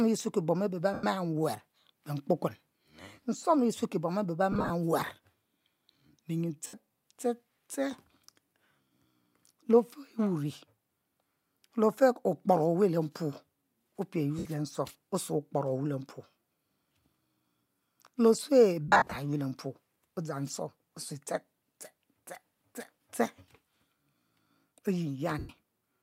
yi e sueki bom abe be ma nwam benkpoken nsuom yi bena nwar binyi ste ste ste, le ote e wun le ofe okporo owe le mpuo opie use le nsuom e batar yue le mpuo odzang nsuom osue yi ste ste ste oyin yani